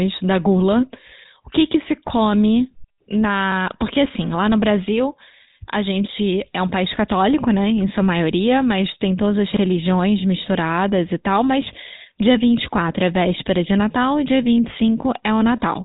da gula, o que que se come na... Porque assim, lá no Brasil a gente é um país católico, né, em sua maioria, mas tem todas as religiões misturadas e tal, mas dia 24 é véspera de Natal e dia 25 é o Natal.